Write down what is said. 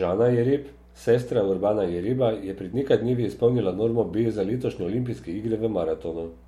Žana Jereb, sestra Urbana Jereba, je pred nekaj dnevi izpolnila normo B za letošnje olimpijske igre v maratonu.